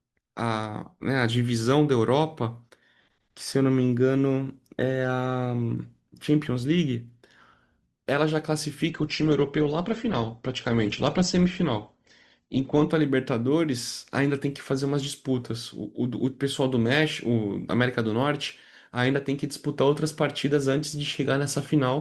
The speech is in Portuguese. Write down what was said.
a, né, a divisão da Europa, que se eu não me engano é a Champions League, ela já classifica o time europeu lá pra final, praticamente, lá pra semifinal. Enquanto a Libertadores ainda tem que fazer umas disputas. O, o- o pessoal do México, o da América do Norte, ainda tem que disputar outras partidas antes de chegar nessa final,